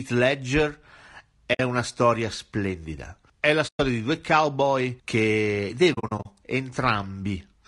Heath Ledger, è una storia splendida. È la storia di due cowboy che devono entrambi